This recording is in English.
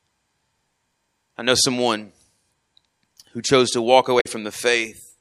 I know someone who chose to walk away from the faith